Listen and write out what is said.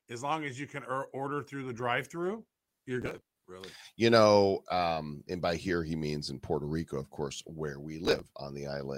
as long as you can er- order through the drive-through, you're good. Really, you know, um, and by here he means in Puerto Rico, of course, where we live on the island,